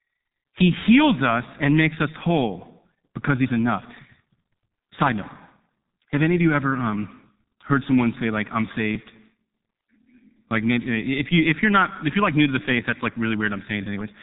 He heals us and makes us whole because he's enough. Side note Have any of you ever um, heard someone say, like, I'm saved? Like maybe if you if you're not if you're like new to the faith, that's like really weird. I'm saying it anyways.